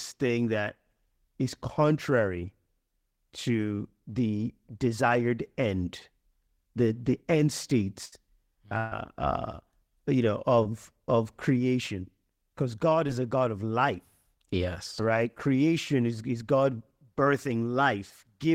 thing that is contrary to the desired end, the the end states, uh, uh, you know, of of creation, because God is a God of life, Yes. Right? Creation is, is God birthing life,